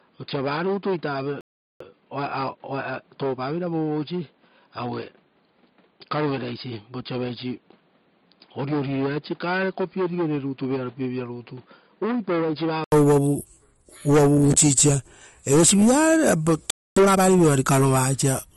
osa vaa rutu ita, aue oaa tovopaveira voo vovoisi, aue karuveraisi vosa vaisi oriori vaisi. Karekopierivere rutu vearopie vira rutu, uvuipai vaisi vaa avau uvavu, uvavu usisisa, evaisi viraga tovoragapari voari karova aisi